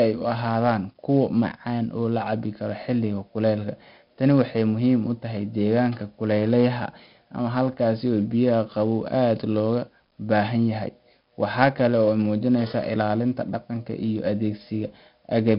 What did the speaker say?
ay u ahaadaan kuwo macaan oo la cabo xilliga kululk. Tani waxay muhiim u tahay deegaanka kuleylaha ah halkaas oo biyo qabow aad loogu baahan yahay. Waxa kale oo ay muujinaysaa ilaalinta dhaqanka iyo adeegsiga